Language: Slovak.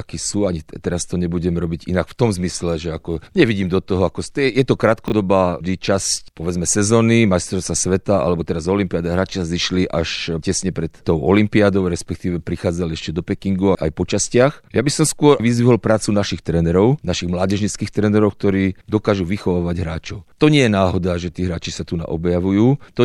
akí sú, ani teraz to nebudem robiť inak v tom zmysle, že ako nevidím do toho, ako ste, je to krátkodobá časť, povedzme sezóny, majstrovstva sveta, alebo teraz Olympiáda, hráči zišli až tesne pred tou Olympiádou, respektíve prichádzali ešte do Pekingu aj po častiach. Ja by som skôr vyzvihol prácu našich trénerov, našich mladých mládežnických trénerov, ktorí dokážu vychovávať hráčov. To nie je náhoda, že tí hráči sa tu naobjavujú. objavujú. To